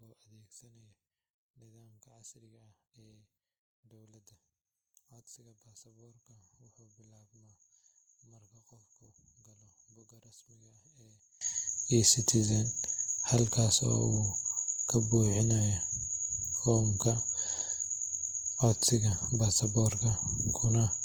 adeegsanaya nidaamka casriga ah ee dowladda. Codsiga baasaboorka wuxuu bilaabmaa marka qofku galo bogga rasmiga ah ee eCitizen, halkaas oo uu ka buuxinayo foomka codsiga baasaboorka, kuna